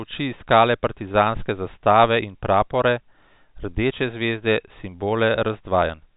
oči iskale partizanske zastave in prapore, rdeče zvezde, simbole razdvajanj.